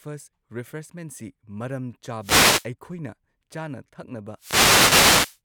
breakfast ꯔꯤꯐ꯭ꯔꯦꯁꯃꯦꯟꯠꯁꯤ ꯃꯔꯝ ꯆꯥꯕ ꯑꯩꯈꯣꯏꯅ ꯆꯥꯅ ꯊꯛꯅꯕ ꯆꯥꯕ